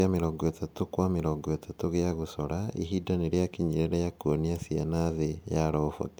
30*30 gia gũcora, ihinda nĩ rĩakinyire rĩa kuonia ciana thĩ ya roboti.